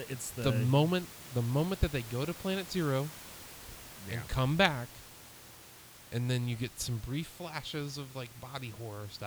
it's the the moment the moment that they go to Planet Zero, yeah. and come back, and then you get some brief flashes of like body horror stuff,